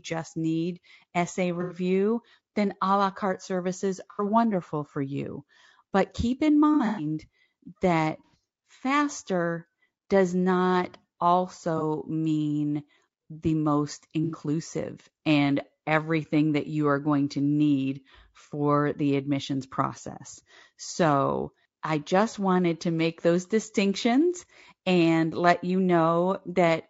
just need essay review, then a la carte services wonderful for you. But keep in mind that faster does not also mean the most inclusive and everything that you are going to need for the admissions process. So, I just wanted to make those distinctions and let you know that